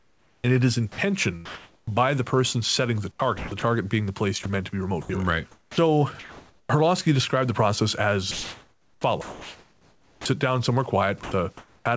And it is intentioned by the person setting the target, the target being the place you're meant to be remote viewing. Right. So Herlowski described the process as follows You sit down somewhere quiet with a pad